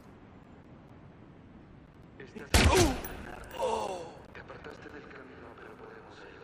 Estás ¡Oh! ¡Oh! Te apartaste del camino, pero podemos